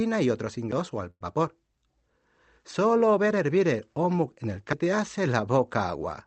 harina y otros fritos o al vapor. Solo ver hervir el omuk en el te hace la boca agua.